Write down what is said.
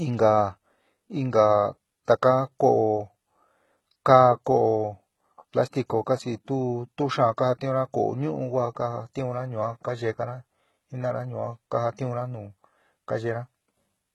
inka inka taka ko'o kaá ko'o plástico casi tu tu xaán jatiunna ko'o ñu'u ku ja kajatiunna ñua ka yeégana jina'ana yuan ka jatiunna nu kayeéna.